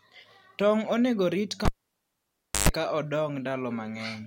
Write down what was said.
tong` onego orit eka odong' ndalo mang'eny.